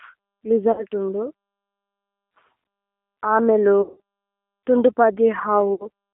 Lizards ഓന്ധോ। അമേലു തുന്ദുപദി ഹവു